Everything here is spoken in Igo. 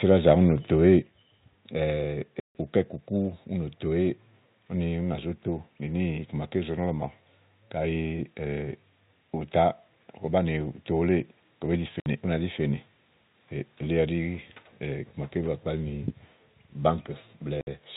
ɖázà ú nà zóto èéè ukáìkukù ú nòo to èéè úni ú nà zó to nì níìku maké zo nɔ̀lɔ màawu kayi ù ta, ùú banìi ù to wuléè, Ka ù ne fènètè ú nàá zí fènè elí ɛɖí iku maké ba kpalí ni bàánk blɛ̀ɛ